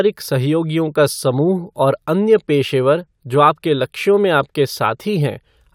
सहयोगियों का समूह और अन्य पेशेवर जो आपके लक्ष्यों में आपके साथी हैं